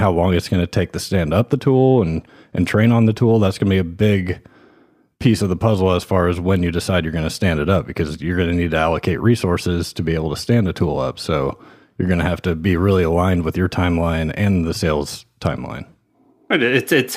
how long it's going to take to stand up the tool and and train on the tool, that's going to be a big piece of the puzzle as far as when you decide you're going to stand it up because you're going to need to allocate resources to be able to stand a tool up. So you're going to have to be really aligned with your timeline and the sales timeline. Right. It's it's